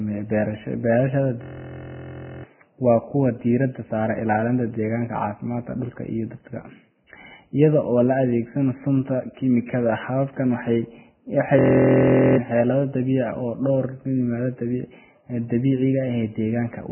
ee beerashada waa kuwa diiradda saaraya ilaalinta deegaanka cafimaat ah iyo dadka, iyadoo la adeegsanayo suntakiimikooyinka. Hababkan waxay xeelado dabiici ah oo dhowr u ah deegaanka.